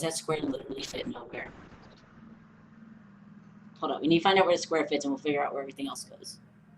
that square literally fit nowhere? Hold on. We need to find out where the square fits, and we'll figure out where everything else goes.